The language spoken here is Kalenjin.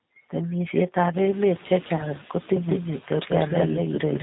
Timishe ab emet che chang kotinye historia ne kiturekei.